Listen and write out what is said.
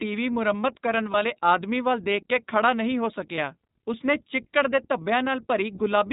TV ਮੁਰੰਮਤ ਕਰਨ ਵਾਲੇ ਆਦਮੀ ਵੱਲ ਦੇਖ ਕੇ ਖੜ੍ਹਾ ਨਹੀਂ ਹੋ ਸਕਿਆ। ਉਸ ਨੇ ਚਿੱਕੜ ਦੇ ਧੱਬਿਆਂ ਨਾਲ ਭਰੀ ਗੁਲਾਬੀ